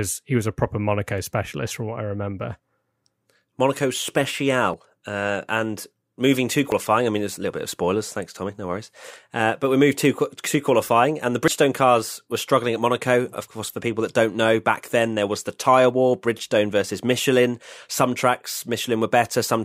was he was a proper Monaco specialist from what I remember. Monaco special, uh, and moving to qualifying. I mean, there's a little bit of spoilers. Thanks, Tommy. No worries. Uh, but we moved to to qualifying, and the Bridgestone cars were struggling at Monaco. Of course, for people that don't know, back then there was the tyre war: Bridgestone versus Michelin. Some tracks Michelin were better, some